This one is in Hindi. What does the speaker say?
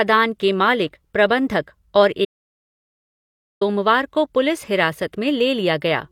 खदान के मालिक, प्रबंधक और सोमवार को पुलिस हिरासत में ले लिया गया।